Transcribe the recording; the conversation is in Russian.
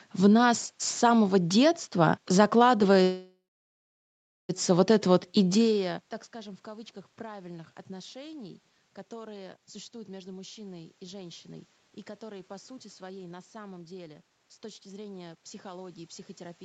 в нас с самого детства закладывается вот эта вот идея, так скажем, в кавычках, правильных отношений, которые существуют между мужчиной и женщиной, и которые по сути своей на самом деле с точки зрения психологии, психотерапии